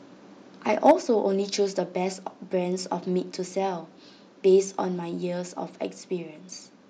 I also only choose the best brands of meat to sell based on my years of experience